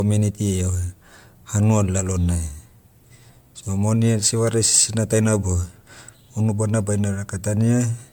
community ieva, hanua lalonai. So moni sivarai sisina taina bo, unubana baina rakatania.